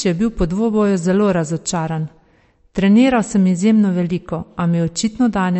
je bil po dvoboju zelo razočaran: "Treniral sem izjemno veliko, a mi očitno danes